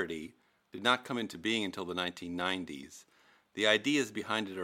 parity did not come into being until the 1990s, the ideas behind it are